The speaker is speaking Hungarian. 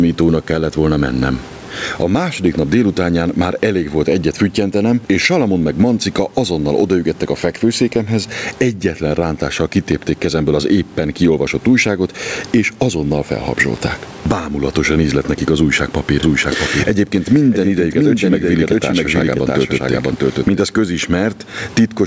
kellett volna mennem. A második nap délutánján már elég volt egyet füttyentenem, és Salamon meg Mancika azonnal odaügettek a fekvőszékemhez, egyetlen rántással kitépték kezemből az éppen kiolvasott újságot, és azonnal felhabzsolták. Bámulatosan ízlett nekik az újságpapír. Egyébként minden idejüket öcsi meg Vilike társaságában töltötték. Mint az közismert, titkos